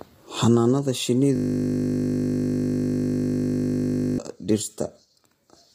Xannaanada shinnidu dhirta.